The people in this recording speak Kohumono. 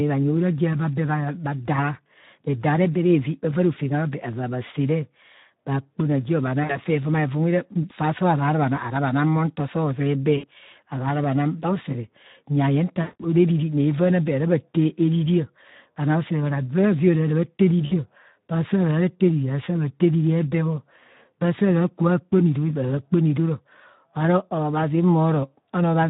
bhanyi bho oron ja bhe bha daa, redaa rebhe revi bhavaa rofom arobee rovi bha sea re, bha kpona ji bhaa na evuma vum re faa saa ra ma na ava ma no mo nto soo zẹẹ bẹẹ, aro ara bha, bauseree ora ariri maa vaama bee, ara bha taa ariri, bhoa useree bhoro able uhavi ara ara bha taa oriri bho a useree bhoro abke uhavi ara ara bha taa ariri, bha saa ra bha taa riri asaa kha taa rue ebee bho bha saa ra kpona iroo asaa bha kpona iroo, oru obhazi moo ona onoo obhazi